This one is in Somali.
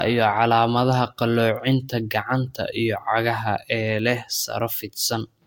iyo calaamadaha qalloocinta Gacanta iyo cagaha ee leh saro fidsan?